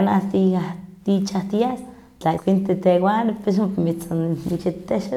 kanah tich ichan tias, tla itzkuintli tekuani pus oma mitzonikxitetexos.